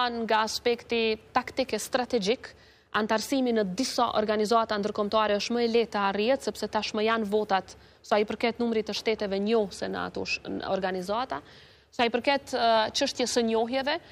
nga aspekti taktike strategjik, antarësimi në disa organizata ndërkomtare është më e leta arrijet, sepse tashmë janë votat sa i përket numrit të shteteve njohëse në ato organizata, sa i përket qështje së njohjeve,